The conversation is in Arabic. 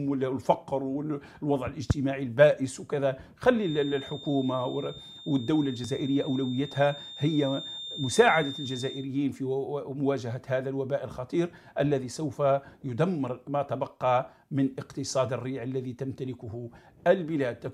والفقر والوضع الاجتماعي البائس وكذا خلي الحكومة والدولة الجزائرية أولويتها هي مساعدة الجزائريين في مواجهة هذا الوباء الخطير الذي سوف يدمر ما تبقى من اقتصاد الريع الذي تمتلكه البلاد تكون